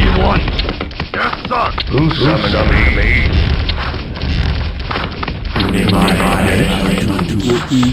you want? Yes, sir. Who summoned me? me?